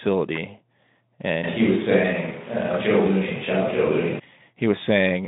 facility, and he was saying uh, Joe Looney, shout out Joe Looney. He was saying